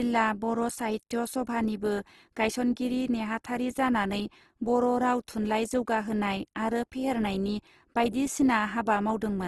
जिल्ला बर साहित्य सभानिबो गायसनगिरि नेहाथारिजानानै बर राव थुनलाइ जौगाहोनाय आरो फेहेरनायनि बायदिसिना हाबा मावदोंमोन.